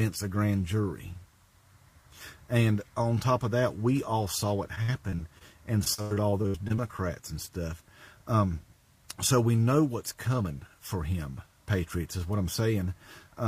a grand jury. And on top of that, we all saw it happen, and so did all those Democrats and stuff. Um, so we know what's coming for him, Patriots, is what I'm saying.